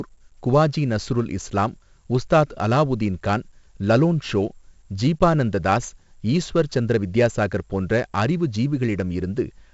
குவாஜி நஸ்ருல் இஸ்லாம், உஸ்தாத் அலாவுதீன் கான், லலோன் ஷோ, ஜீபானந்த தாஸ், ஈஸ்வர் சந்திர வித்யாசாகர் போன்ற அறிவுஜீவிகளிடம் இருந்து